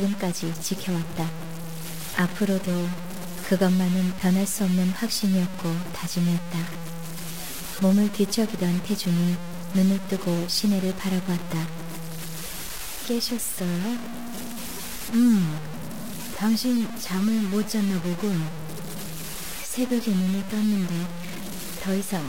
지금까지 지켜왔다. 앞으로도 그것만은 변할 수 없는 확신이었고 다짐이었다. 몸을 뒤척이던 태준이 눈을 뜨고 시내를 바라보았다. 깨셨어요? 음, 당신 잠을 못 잤나 보군. 새벽에 눈을 떴는데 더 이상